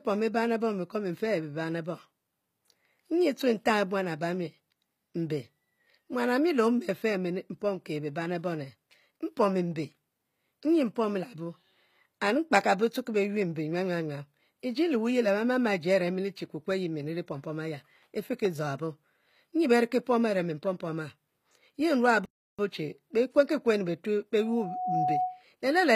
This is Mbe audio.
pom bi ban e bom beco mi mfe e biban ebom nyi tue ntang buan abami mbe, muan ami le ome afe e’ mi mpom ki biban ebom le. mpomo mbe ayi and mkpe be pom mbe nyuam yuam yuam e’ jije wuye emili chi kukue are mi mpopom aya, e fi ki dzo abo nyi borikpom a're mi mpompom ya, ye nruabo che bekue nkikuenu betue beyuo mbe le le le